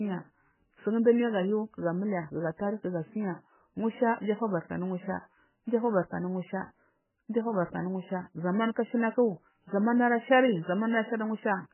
asiya sun du miyagu ayu ga tari ga asuya ngusha iju atubuaka anu ngusha ija afubarka anu ngusha zaman ku ashanaku zamanari ashari usi anu ngasha